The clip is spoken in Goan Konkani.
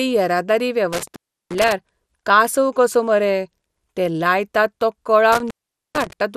येरादारी वेवस्था कासव कसो मरे. ते लायतात तो कळाव हाडटा